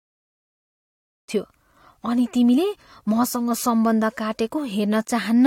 रिसाउनेछौ भन्ने लाग्थ्यो अनि तिमीले मसँग सम्बन्ध काटेको हेर्न चाहन्नथिएँ।